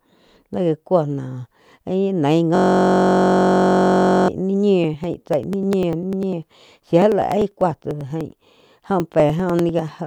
lí gá cúo noh íh neí ngo laig níh chéi ni ñiu gein ni ñiu shía lá áh cúah tsá do jáin jó péh ni